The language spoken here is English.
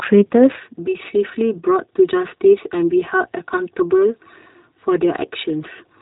perpetrators be swiftly brought to justice and be held accountable for their actions